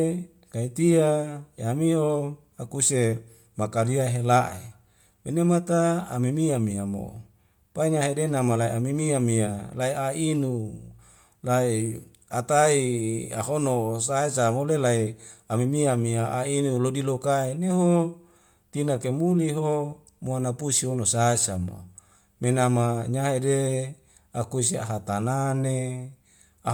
kaitia yamiho akuse makadia hela'e menia mata ame mia mia mo pai na hade nama lai imia mia lae a inu lae atai ahono sae sa wole lai ami mia mia a'inu lodilokae niuho tina kaimuli ho moana pusi hono sae sa mo'o menama nyaihede akuse ahatanane